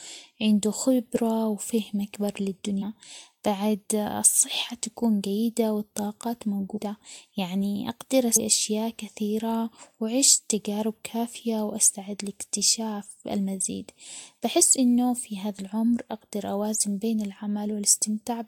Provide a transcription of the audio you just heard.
لمن أشوف حد مريض ويتألم، قلبي يعورني وما أقدر أسوي شي. لكن لو عندي هالقوة، أقدر أداوي كل حد وأرجّع له عافيته وراحته، وذي أكبر نعمة ممكن أقدمها